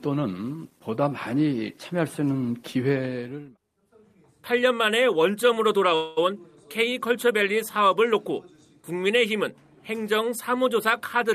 또는 보다 많이 참여할 수 있는 기회를 8년 만에 원점으로 돌아온 K 컬처밸리 사업을 놓고 국민의힘은 행정 사무조사 카드를